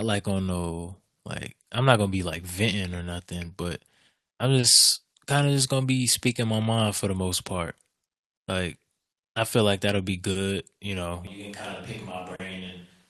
like on no like I'm not gonna be like venting or nothing. But I'm just kind of just gonna be speaking my mind for the most part. Like, I feel like that'll be good. You know, you can kind of pick my brain and kind of